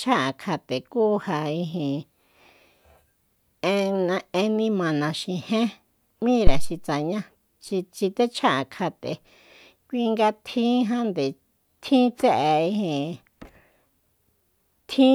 techjá'an kjat'e ijin én nima naaxijen m'íre xi tsañá xi te chja'an kjat'e kui nga tjin jande tjin tse'e ijin